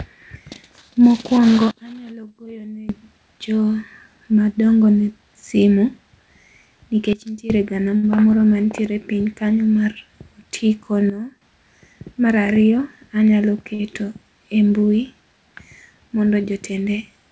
Mokuongo anyalo goyo ne joma dongone simu nikech nitiere ga namba moro manitiere piny kanyo mar otiko no, mar ariyo anyalo keto e mbui mondo jotende,